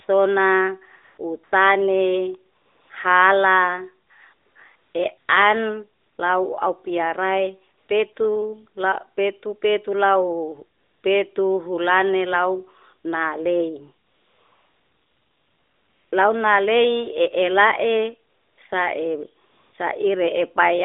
ahsona, utani, hala, ean lau au piarae petu petu lau petu hulane lau nalei. Lau nalei ee lae sae saere epaya